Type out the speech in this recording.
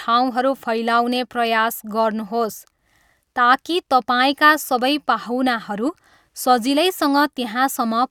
ठाउँहरू फैलाउने प्रयास गर्नुहोस् ताकि तपाईँका सबै पाहुनाहरू सजिलैसँग त्यहाँसम्म